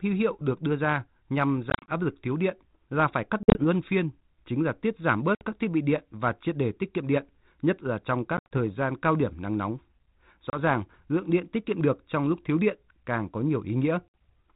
hữu hiệu được đưa ra nhằm giảm áp lực thiếu điện là phải cắt điện luân phiên, chính là tiết giảm bớt các thiết bị điện và triệt để tiết kiệm điện, nhất là trong các thời gian cao điểm nắng nóng. Rõ ràng, lượng điện tiết kiệm được trong lúc thiếu điện càng có nhiều ý nghĩa.